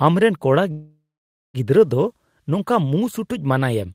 ᱟᱢᱨᱮᱱ ᱠᱚᱲᱟ ᱜᱤᱫᱽᱨᱟᱹ ᱫᱚ ᱱᱚᱝᱠᱟ ᱢᱩᱸ ᱥᱩᱴᱩᱡ ᱢᱟᱱᱟᱭᱮᱢ